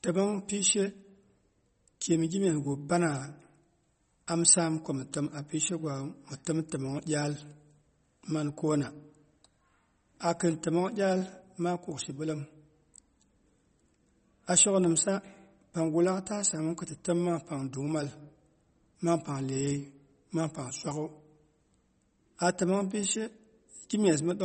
Təmong pishe kim gimyesgu panna am saam ko mi təma a pishe gwawu. Mi təm təmong iyal maa kuk shi bilem a shok nimsa pangu laak taa samang ko ti təm mang pang dung mal, mang pang iyeyei mang pang swakgwu. A təmong pishe gimyes mi